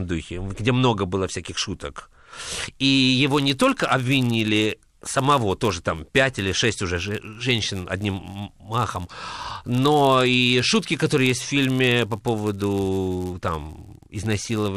духе, где много было всяких шуток. И его не только обвинили самого тоже там пять или шесть уже женщин одним махом, но и шутки, которые есть в фильме по поводу там изнасилований